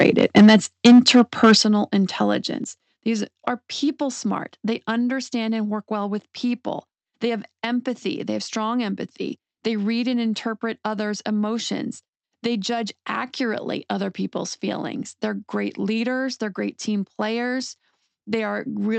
And that's interpersonal intelligence. These are people smart. They understand and work well with people. They have empathy. They have strong empathy. They read and interpret others' emotions. They judge accurately other people's feelings. They're great leaders. They're great team players. They are really